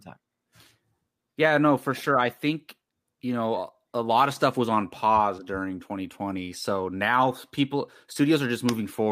time. Yeah, no, for sure. I think you know a lot of stuff was on pause during 2020. So now people studios are just moving forward